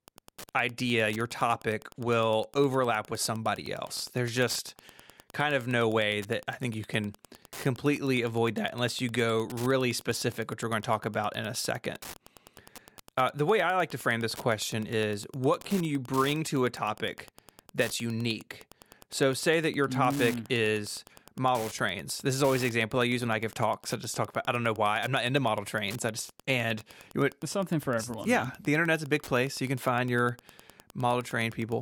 idea, your topic will overlap with somebody else. There's just kind of no way that I think you can completely avoid that unless you go really specific, which we're going to talk about in a second. Uh, the way I like to frame this question is what can you bring to a topic that's unique? So, say that your topic mm. is model trains. This is always the example I use when I give talks. I just talk about, I don't know why. I'm not into model trains. I just, and you would, something for everyone. Yeah. Man. The internet's a big place. So you can find your model train people.